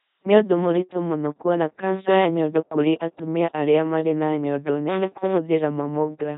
Nĩ ũndũ mũritũ mũno kũona kanca ya nyondo kũrĩ atumia arĩa marĩ na nyondo nene kũhũthĩra mammography.